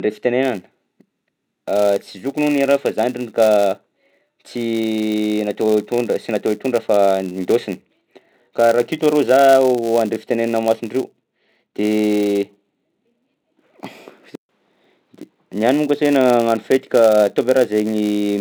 mandray fitenenana tsy zokony hono araha fa zandriny ka tsy natao hitondra sy natao hitondra fa indôsina ka raha aketo arô zaho andray fitenenana amason-dreo de de niany monko ansena hagnano fety ka ataovy araha zaigny